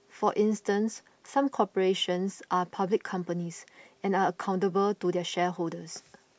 for instance some corporations are public companies and are accountable to their shareholders